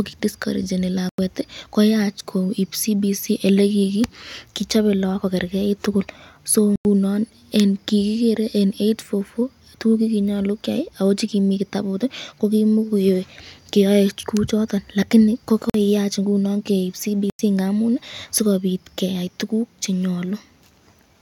kii diskorecheni lakwet koyach koib CBC elekikichobe look ko kerkeit tukul, soo ng'unon kikikeree eight-four-four tukuk chekinyolu keyai ak ko chekimii kitabut kokimokoyoe kiyoe kochoton lakinii kokiyach keib ng'unon CBC ng'amun sikobit keyai tukuk chenyolu.